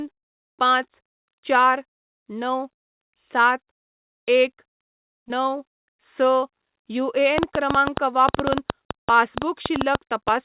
पांच, चार, णव, सात, एक, णव, स युएएन क्रमांक वापरून पासबुक शिल्लक तपासपाक